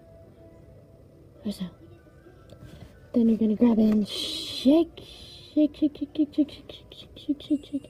Or so. Then you're gonna grab it and shake, shake, shake, shake, shake, shake, shake, shake, shake, shake,